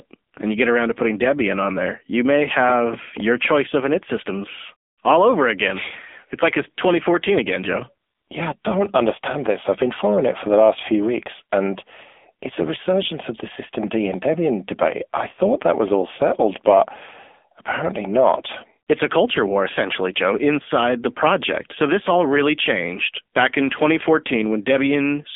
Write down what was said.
and you get around to putting Debian on there, you may have your choice of init systems all over again. It's like it's 2014 again, Joe. Yeah, I don't understand this. I've been following it for the last few weeks, and it's a resurgence of the systemd and Debian debate. I thought that was all settled, but apparently not. It's a culture war, essentially, Joe, inside the project. So this all really changed back in 2014 when Debian